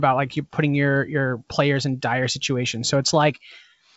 about like you are putting your your players in dire situations. So it's like